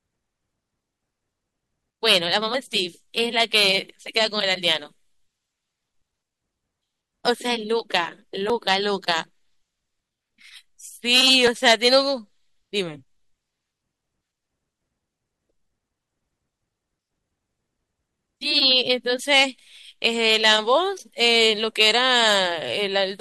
Bueno, la mamá de Steve es la que se queda con el aldeano. O sea, es loca, loca, loca. Sí, o sea, tiene un... Dime. Sí, entonces, eh, la voz, eh, lo que era el, el